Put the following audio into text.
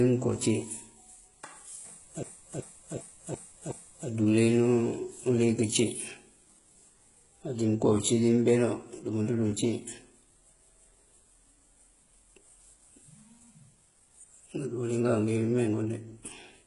mëënko cí, á díwëlin uliyëk cí, adi mëënko acíri mbeno mëënţëndun cí díwëliŋan ngimengun din.